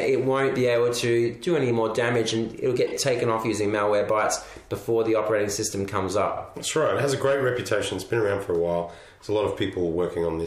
it won't be able to do any more damage and it'll get taken off using Malwarebytes before the operating system comes up. That's right. It has a great reputation. It's been around for a while. There's a lot of people working on this,